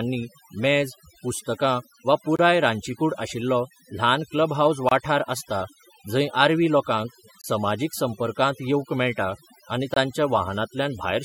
मेज, पुस्तकां वा पुराय रांदचीकूड आशिल्लो ल्हान क्लबहाउस वाठार आसता जंय आरव्ही लोकांक समाजीक संपर्कांत येवंक मेळटा आनी तांच्या वाहनांतल्यान भायर